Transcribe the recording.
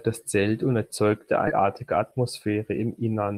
das Zelt und erzeugte eine einzigartige Atmosphäre im Innern.